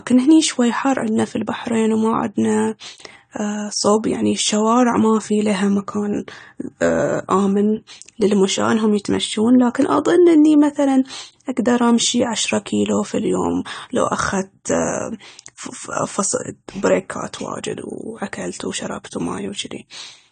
لكن هني شوي حر عندنا في البحرين وما عندنا صوب يعني الشوارع ما في ليها مكان آمن للماشاة انهم يتمشون لكن أضن اني مثلاً اقدر امشي عشرة كيلو في اليوم لو اخذت فص- بريكات واجد وأكلت وشربت ماي وجدي